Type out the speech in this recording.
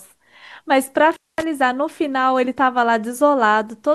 Mas pra finalizar, no final ele tava lá desolado, todo